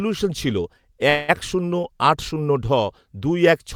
resolution ছিল এক শূন্য আট শূন্য ঢ দুই এক